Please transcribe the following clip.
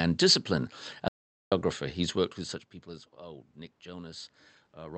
discipline as choreographer. He's worked with such people as oh Nick Jonas, uh, Robin